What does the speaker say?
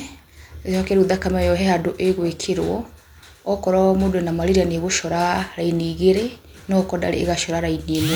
ĩcoke rĩu thakame ĩyo harĩ handũ ĩgwĩkĩrwo, okorwo mũndũ arĩ na marĩria nĩ ĩgũcora raini igĩrĩ na okorwo ndarĩ ĩgacora raini ĩmwe